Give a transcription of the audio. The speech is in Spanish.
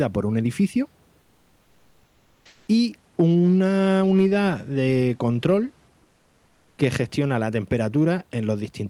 por un edificio y una unidad de control que gestiona la temperatura en las distintas